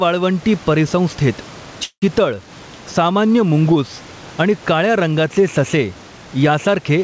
वाळवंटी परिसंस्थेत चितळ, सामान्य मुंगुस आणि काळ्या रंगाचे ससे यासारखे